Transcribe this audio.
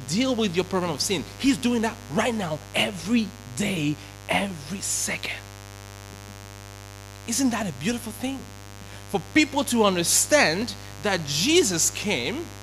deal with your problem of sin. He's doing that right now, every day, every second. Isn't that a beautiful thing? For people to understand that Jesus came